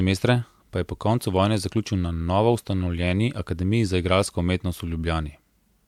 semestre pa je po koncu vojne zaključil na novoustanovljeni Akademiji za igralsko umetnost v Ljubljani.